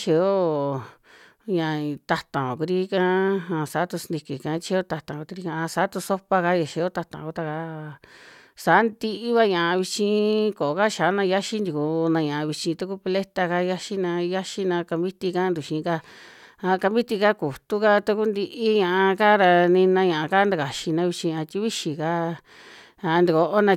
xa yoo ña ta'tava kuri ika, a saa tu sintiki'ka chi yoo ta'ta kuturi'ka, a saa tu sopa'ka ya xia yoo ta'ta ku tuakaa, san ntiiva ñia'a vichii kooka xiana yiaxi tikuuna ñia'a vihci, taku paleta'ka yiaxina, yiaxina kampiti kantu xii ka, a kampiti'ka, kutu'ka taku ntii ña'aka ra, nina ña'aka ta kaxina vichi, a tikuixi'ka, a tu koona